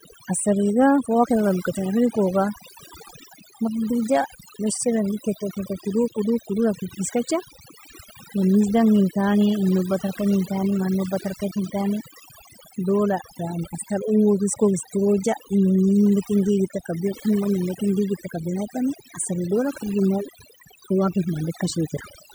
Asirega fawakehka kabkjna firgkoga nadifja gashira inger kika, kika kodod, kodod, kodod kikiskeja wnisdangtani inog batarkjnintani manog batarkjnintani dola yani asar owo tosko iskroja inin inlakin degid kabjon inog inlakin degid kabjoni asari dola kabjinan fawakehka maleka ashrikera.